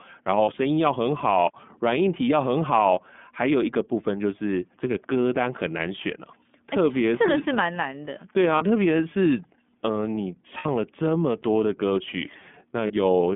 然后声音要很好，软硬体要很好。还有一个部分就是这个歌单很难选啊，特别是这个是蛮难的。对啊，特别是呃，你唱了这么多的歌曲。那有